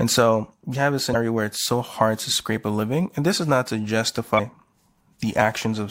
And so you have a scenario where it's so hard to scrape a living. And this is not to justify the actions of